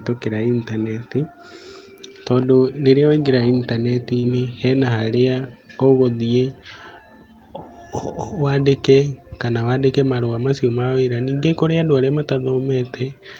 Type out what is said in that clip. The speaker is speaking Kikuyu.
kũhĩtũkira intaneti, tondũ rĩrĩa waingĩra intaneti-inĩ hena harĩa ũgũthiĩ wandĩke kana wandĩke marũa macio ma wĩra. Ningĩ kũrĩ andũ arĩa matathomete,